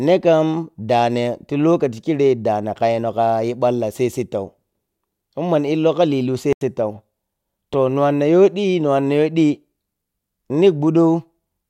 nehe kham dane ti lokachi kireyi dano khayeno kha yi ɓalla sei sittaw, imma ni illow kha lillu sei sittaw, to ni wanna you dii-ni wanna yow dii, ni g ɓudow